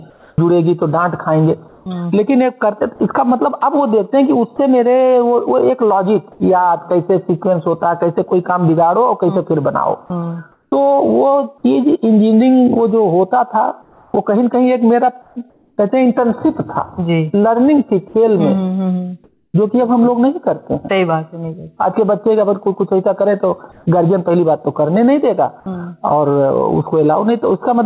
जुड़ेगी तो डांट खाएंगे हम्म। लेकिन एक करते इसका मतलब अब वो देखते हैं कि उससे मेरे वो, वो एक लॉजिक याद कैसे सीक्वेंस होता है कैसे कोई काम बिगाड़ो और कैसे फिर बनाओ तो वो चीज इंजीनियरिंग वो जो होता था वो कहीं ना कहीं एक मेरा कहते हैं इंटर्नशिप था जी लर्निंग थी खेल में हम्म, हम्म, हम्म, जो कि अब हम लोग नहीं करते हैं सही बात है नहीं करते आज के बच्चे का अगर कुछ ऐसा करे तो गार्जियन पहली बात तो करने नहीं देगा और उसको अलाउ नहीं तो उसका